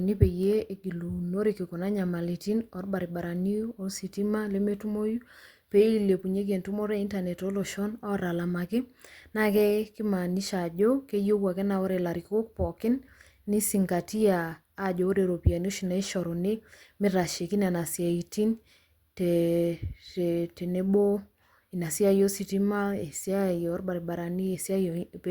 peyie egilunoreki kuna nyamalitin oolbaribarani, ositima, nemetumoyu, pee eilepunyeki entumoto e internet tooloshon ootalamaki, naa kimaanisha, ajo keyieu ake na ore ilarikok pookin, nisingatia, aajo ore iropiyinai oshi pookin naishoruni, mitasheiki oshi nena, siatin te tenebo, inasiai, ositima, esiai, oolbaribarani, esiai, pee